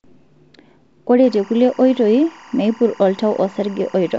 ore tekulie oitoi, meiput oltau osarge